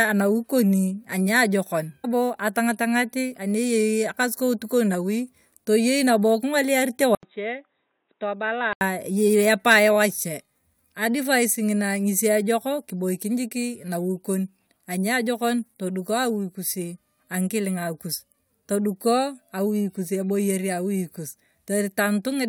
anawui koni aniajokon nabo kiwaliyariton wachie tobala eyei epae wachie advise ng’ina ngesi ejoko kiboikin jiki nawui kon aniojokon, toduko awui kuzi ang’ikiling’a kus toduko awui kus, eboyer awui kus kitanut ng’ide